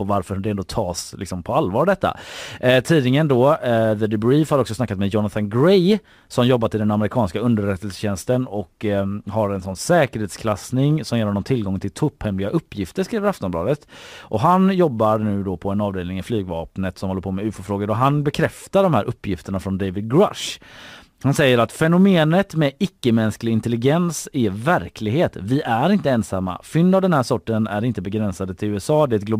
på varför det ändå tas liksom på allvar detta. Eh, tidningen då, eh, The Debrief, har också snackat med Jonathan Gray som jobbat i den amerikanska underrättelsetjänsten och eh, har en sån säkerhetsklassning som ger honom tillgång till topphemliga uppgifter skriver Aftonbladet. Och han jobbar nu då på en avdelning i flygvapnet som håller på med ufo-frågor och han bekräftar de här uppgifterna från David Grush han säger att fenomenet med icke-mänsklig intelligens är verklighet. Vi är inte ensamma. Fynd av den här sorten är inte begränsade till USA. Det är ett